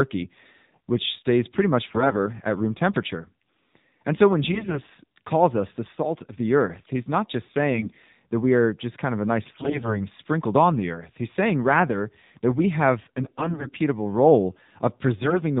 jerky which stays pretty much forever at room temperature. And so when Jesus calls us the salt of the earth, he's not just saying that we are just kind of a nice flavoring sprinkled on the earth. He's saying rather that we have an unrepeatable role of preserving the